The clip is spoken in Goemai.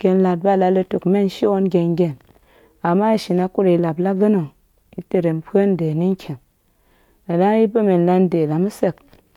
gyen lat ba, la lutuk men shion ngyen ngyen, mama ya̱ shin hakuri ya̱ lap la ga̱na̱ ya̱ tirimpue nde nni ntiem, la ɗa ya̱ pa̱ men la nde la ma̱sek,